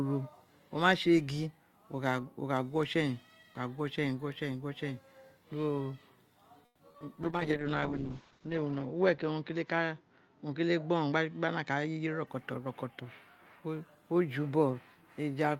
ro, o ma tse egin wa ka gwo tsi eyin gwo ta eyin gwo tsi eyin do ma je di una wino una ee wino uwere ke owun o kele gbonon gba nakan gbe rokoto rokoto, o ju bogho